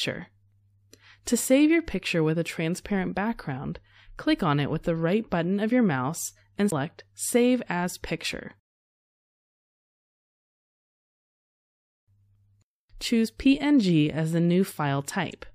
picture. To save your picture with a transparent background, click on it with the right button of your mouse and select Save as Picture. Choose PNG as the new file type.